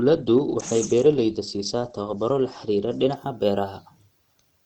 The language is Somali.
Dawladdu waxay beeralayda siisaa tababaro la xidhiidha dhinaca beeraha.